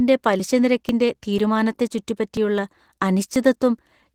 പലിശനിരക്കിന്‍റെ തീരുമാനത്തെ ചുറ്റിപ്പറ്റിയുള്ള അനിശ്ചിതത്വം